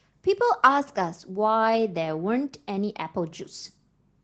people asked us why there weren't any apple juice